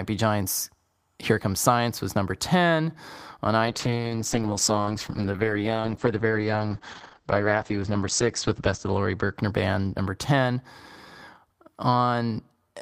Be Giants. Here Comes Science was number 10 on iTunes. Singable songs from the very young, for the very young, by Raffi was number six with the best of the Laurie Berkner band, number 10. On